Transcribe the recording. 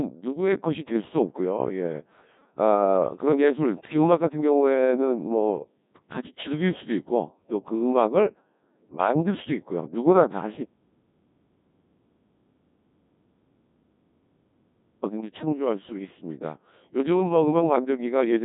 누구의 것이 될 수도 없고요. 예, 아 그런 예술, 특히 음악 같은 경우에는 뭐 같이 즐길 수도 있고 또 그 음악을 만들 수도 있고요. 누구나 다 할 수 뭐든지 창조할 수 있습니다. 요즘은 뭐 음악 만들기가 예전에